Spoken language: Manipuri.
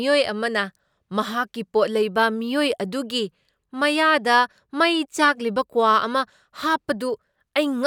ꯃꯤꯑꯣꯏ ꯑꯃꯅ ꯃꯍꯥꯛꯀꯤ ꯄꯣꯠ ꯂꯩꯕ ꯃꯤꯑꯣꯏ ꯑꯗꯨꯒꯤ ꯃꯌꯥꯗ ꯃꯩ ꯆꯥꯛꯂꯤꯕ ꯀ꯭ꯋꯥ ꯑꯃ ꯍꯥꯞꯄꯗꯨ ꯑꯩ